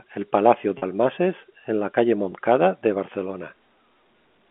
el Palacio Dalmases, en la calle Montcada de Barcelona.